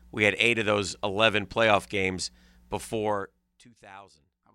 We had eight of those 11 playoff games before 2000. How